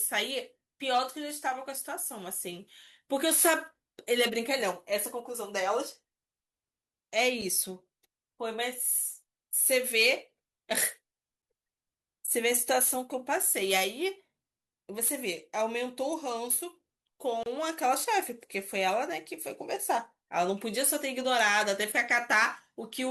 saí pior do que eu já estava com a situação, assim. Porque eu sabe, ele é brincalhão, essa é a conclusão delas. É isso. Foi, mas você vê, você vê a situação que eu passei. E aí você vê, aumentou o ranço com aquela chefe, porque foi ela, né, que foi conversar. Ela não podia só ter ignorado, até ficar catar o que